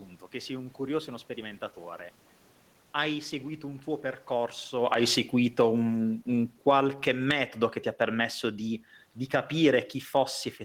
assunto, che sei un curioso e uno sperimentatore, hai seguito un tuo percorso, hai seguito un, un qualche metodo che ti ha permesso di, di capire chi fossi effettivamente,